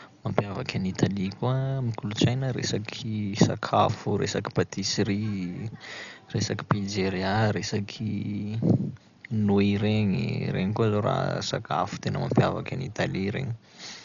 mampiavaky an'Italie koa am' kolotsaina resaky sakafo, resaky pâtisserie, resaky pizzeria, resaky nouille regny, regny koa zao raha sakafo tena mampiavaky an'Italie regny.